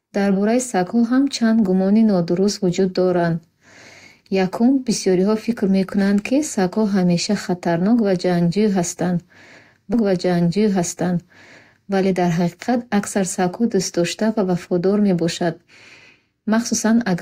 Дар бораи сагҳо ҳам чанд гумони нодуруст вуҷуд доранд. Якум, бисёриҳо фикр мекунанд, ки сагҳо ҳамеша хатарнок ва ҷангҷӯ ҳастанд. Вале дар ҳақиқат, аксар сагҳо дӯстдошта ва вафодор мебошад, махсусан агар